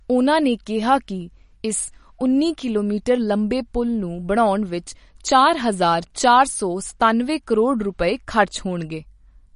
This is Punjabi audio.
ਉਨ੍ਹਾਂ ਨੇ ਕਿਹਾ ਕਿ ਇਸ ਉੱਨੀ ਕਿਲੋਮੀਟਰ ਲੰਬੇ ਪੁੱਲ਼ ਨੂੰ ਬਣਾਉਣ ਵਿੱਚ ਚਾਰ ਹਜਾਰ ਚਾਰ ਸੌ ਸਤਾਨਵੇਂ ਕਰੋੜ ਰੁਪਏ ਖਰਚ ਹੋਣਗੇ।